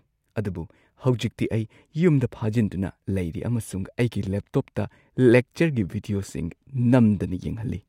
ꯑꯗꯨꯕꯨ ꯍꯧꯖꯤꯛꯇꯤ ꯑꯩ ꯌꯨꯝꯗ ꯐꯥꯖꯤꯟꯗꯨꯅ ꯂꯩꯔꯤ ꯑꯃꯁꯨꯡ ꯑꯩꯒꯤ ꯂꯦꯞꯇꯣꯞꯇ ꯂꯦꯛꯆꯔꯒꯤ ꯚꯤꯗꯤꯑꯣꯁꯤꯡ ꯅꯝꯗꯅ ꯌꯦꯡꯍꯜꯂꯤ꯫